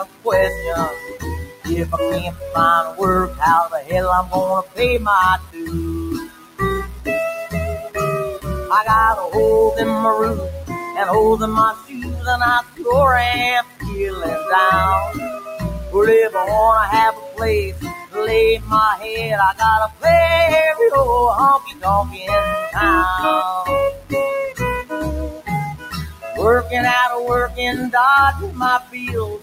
question. If I can't find work, how the hell I'm gonna pay my dues? I got a hole in my roof and holes in my shoes, and I sure am feeling down. Well, if I wanna have a place to lay my head, I gotta play every old honky tonk in town. Working out of working, dodging my bills.